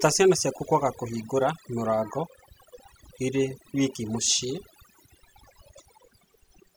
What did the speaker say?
ciana ciaku kwaga kũhingũra mũrango irĩ wiki mũciĩ